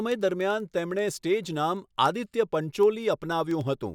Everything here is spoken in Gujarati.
સમય દરમિયાન તેમણે સ્ટેજ નામ 'આદિત્ય પંચોલી' અપનાવ્યું હતું.